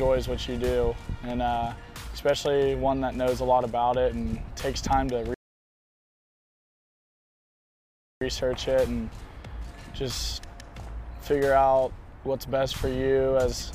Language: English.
enjoys what you do, and uh, especially one that knows a lot about it and takes time to research it and just figure out what's best for you as